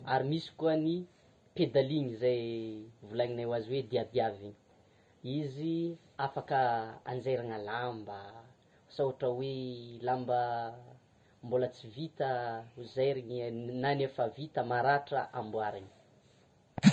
ary misy koa ny pédalina izay volagninay azy hoe diadiavina; izy afaka anjairana lamba asa ohatra hoe: mbola tsy vita ho zairina, na ny efa vita maratra hamboarina.